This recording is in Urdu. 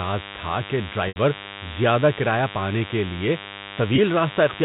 ناراض تھا کہ ڈرائیور زیادہ کرایہ پانے کے لیے طویل راستہ اختیار